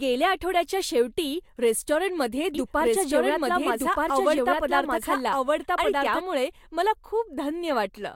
गेल्या आठवड्याच्या शेवटी रेस्टॉरंटमध्ये दुपारच्या जेवणातला माझा आवडता पदार्थ खाल्ला आणि त्यामुळे मला खूप धन्य वाटलं.